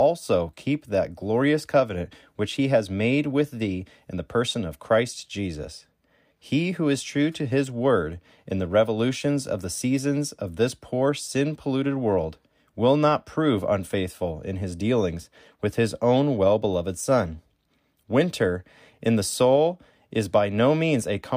also keep that glorious covenant which he has made with thee in the person of Christ Jesus. He who is true to his word in the revolutions of the seasons of this poor sin polluted world will not prove unfaithful in his dealings with his own well beloved Son. Winter in the soul is by no means a